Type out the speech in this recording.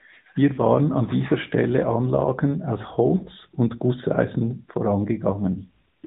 Ihr waren an dieser Stelle Anlagen aus Holz und Gusseisen vorangegangen.